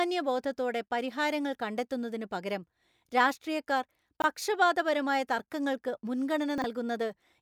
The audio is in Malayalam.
സാമാന്യബോധത്തോടെ പരിഹാരങ്ങൾ കണ്ടെത്തുന്നതിന് പകരം രാഷ്ട്രീയക്കാർ പക്ഷപാതപരമായ തർക്കങ്ങൾക്ക് മുൻഗണന നൽകുന്നത്